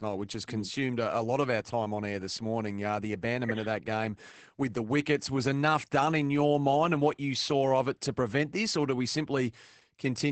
night, which has mm-hmm. consumed a, a lot of our time on air this morning. Uh, the abandonment of that game with the wickets was enough done in your mind and what you saw of it to prevent this, or do we simply continue